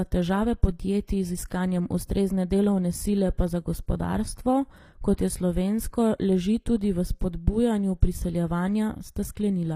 težave podjetij z iskanjem ustrezne delovne sile pa za gospodarstvo, kot je slovensko, leži tudi v spodbujanju priseljevanja, sta sklenila.